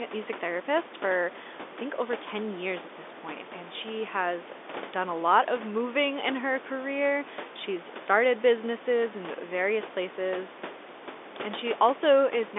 music therapist for, I think, over 10 years at this point, and she has done a lot of moving in her career. She's started businesses in various places. And she also is